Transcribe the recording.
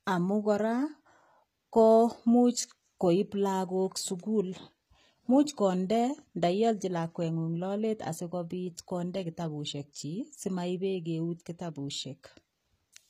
amun kora ko much koip lagok sugul. Much konde nda iolchi lakweng'ung' lolet asikobit konde kitabushekchi simaibe keut kitabushek.